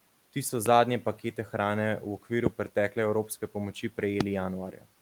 Ti so zadnje pakete hrane v okviru pretekle evropske pomoči prejeli januarja.